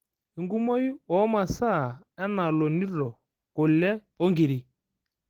enkumoi oo masaa enaa ilnjonito, kule oo inkirik